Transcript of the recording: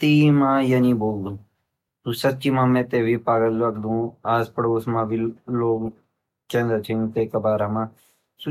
मा यनि ब्वल्दु सू सच्ची मा मैते भी पागल लगदु आस पड़ोस मा भी ल्वॉक जांडदा छिन तेगा बारा मा सु